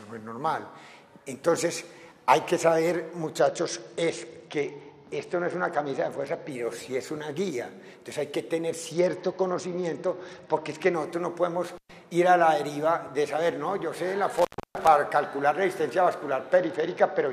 no es normal. Entonces, hay que saber, muchachos, es que esto no es una camisa de fuerza, pero sí es una guía. Entonces hay que tener cierto conocimiento, porque es que nosotros no podemos ir a la deriva de saber, no, yo sé la para calcular resistencia vascular periférica, pero